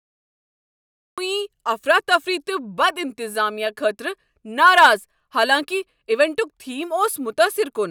منیجرس مجموعی افراتفری تہٕ بد انتظامہٕ خٲطرٕ ناراض حالانکہ ایونٹک تھیم اوس متاثر کن۔